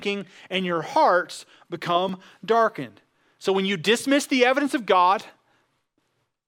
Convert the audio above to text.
and your hearts become darkened. So when you dismiss the evidence of God,